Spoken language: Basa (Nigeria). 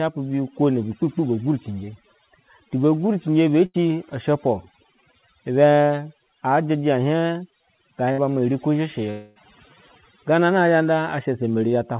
shape buyiko ne bi gbigni be guvi cije ti be yure cibu beci ushupu ibe ejeje hie aluba ma rikwi zheshe gana azhanda asha esembera zata